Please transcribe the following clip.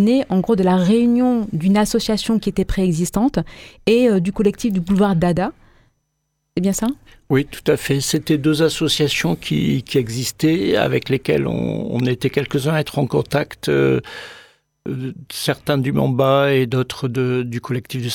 née, en gros, de la réunion d'une association qui était préexistante et euh, du collectif du boulevard Dada. C'est bien ça Oui, tout à fait. C'était deux associations qui, qui, existaient, avec lesquelles on, on était quelques-uns à être en contact certains du Mamba et d'autres du collectif du